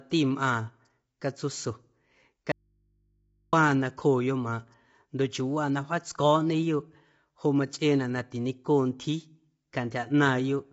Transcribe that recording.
mati mꞌaaⁿ catsuuso cantyja waa nacjooꞌyomꞌaaⁿꞌ ndoꞌ chiuuwaa na wjaatsco̱o̱ꞌñeyoꞌ joꞌ machꞌeenaꞌ na tiñecooꞌ ntyjii cantyja ꞌnaaⁿꞌyoꞌ